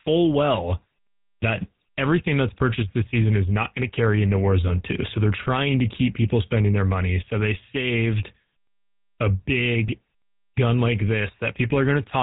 full well that everything that's purchased this season is not going to carry into Warzone 2. So they're trying to keep people spending their money. So they saved a big gun like this that people are going to talk